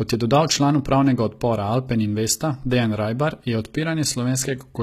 Kot je dodal član upravnega odbora Alpen Investa Dejan Rajbar, je odpiranje slovenskega